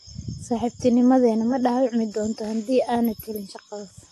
Saaxiibtinimadeenna ma dhaawacmi doontaa haddii aanad helin shaqadaas?